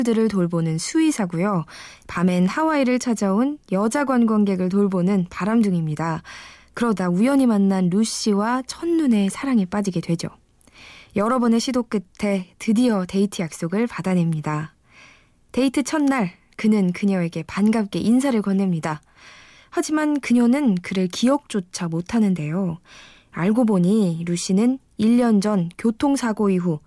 돌보는 수의사고요. 밤엔 하와이를 찾아온 여자 관광객을 돌보는 바람둥입니다. 그러다 우연히 만난 루시와 첫눈에 사랑에 빠지게 되죠. 여러 번의 시도 끝에 드디어 데이트 약속을 받아냅니다. 데이트 첫날 그는 그녀에게 반갑게 인사를 건넵니다. 하지만 그녀는 그를 기억조차 못하는데요. 알고 보니 루시는 1년 전 교통사고 이후